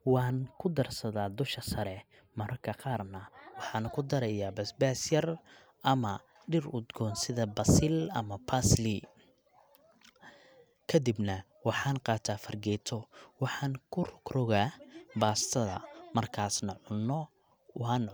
wan kudarsada dusha saree, mararka qaarnah, waxan kudaraya basbas yar, ama diir udgoon si u cuntada basil ama baslii, kadibna waxan qataa fargeto waxaan kurogroga pastada markas nah, cunoo wa